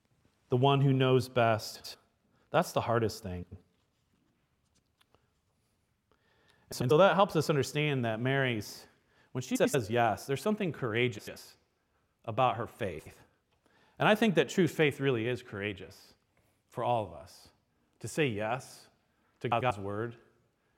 the one who knows best. That's the hardest thing. And so that helps us understand that Mary's, when she says yes, there's something courageous about her faith. And I think that true faith really is courageous for all of us to say yes to God's word.